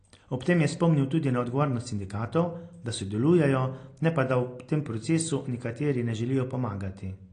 Ob tem je spomnil tudi na odgovornost sindikatov, da sodelujejo, ne pa da v tem procesu nekateri ne želijo pomagati.